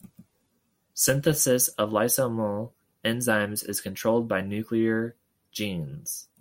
Synthesis of lysosomal enzymes is controlled by nuclear genes.